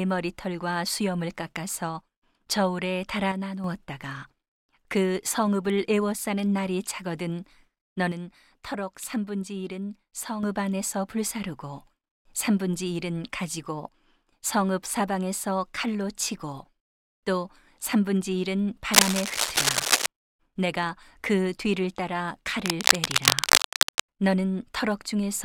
머리털과 수염을 깎아서 저울에 달아 나누었다가 그 성읍을 애워싸는 날이 차거든 너는 터럭 3분지 1은 성읍 안에서 불사르고 3분지 1은 가지고 성읍 사방에서 칼로 치고 또 3분지 1은 바람에 흩으라 내가 그 뒤를 따라 칼을 빼리라 너는 터럭 중에서